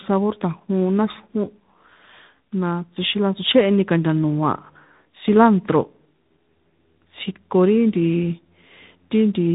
sabor ṭjanjon la náxrjón, na tsjixin la tsochjéheni ka̱ntanoa, cilántro̱ tsjiko ri nti, ti nti